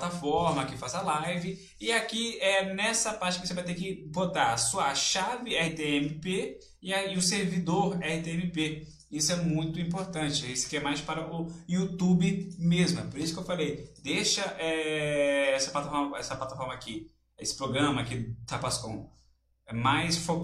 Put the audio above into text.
plataforma que faça live. E aqui é nessa parte que você vai ter que botar a sua chave RTMP e, aí o servidor RTMP. Isso é muito importante. Isso aqui é mais para o YouTube mesmo. É por isso que eu falei, deixa é, essa, plataforma, essa plataforma aqui, esse programa aqui, Tapascom é mais focado